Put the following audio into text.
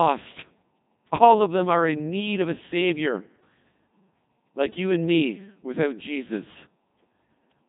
lost. All of them are in need of a Savior. Like you and me, without Jesus,